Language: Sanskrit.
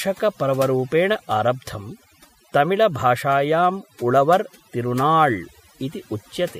कृषकपर्वरूपेण आरब्धम्, तमिलभाषायाम् उळवर् तिरुनाळ् इति उच्यते।